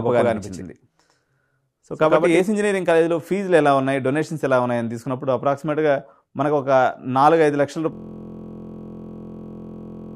గొప్పగా అనిపించింది సో కాబట్టి ఏస్ ఇంజనీరింగ్ కాలేజీలో ఫీజులు ఎలా ఉన్నాయి డొనేషన్స్ ఎలా ఉన్నాయని అని తీసుకున్నప్పుడు అప్రాక్సిమేట్గా మనకు ఒక నాలుగు ఐదు లక్షల